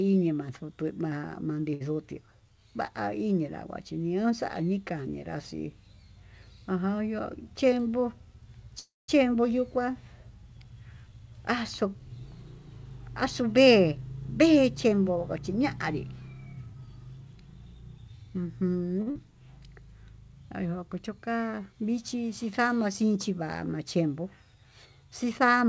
maxutu ma'a ma'a nindutió, ma'a ininrava niyuu xa'a nika ñaxii aján yo'o chenbo'o chepo yuu kuá axuu axuu ve'e ve'é cehnvoché, ñanrí akonró choka'a ndichí chikanma'a vichí va'a machenguó xixama'a